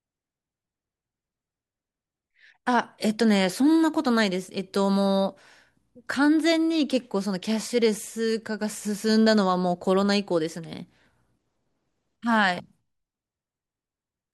あ、えっとね、そんなことないです。えっと、もう、完全に結構そのキャッシュレス化が進んだのはもうコロナ以降ですね。はい。